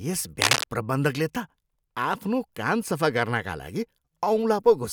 यस Bank प्रबन्धकले त आफ्नो कान सफा गर्नाका लागि औँला पो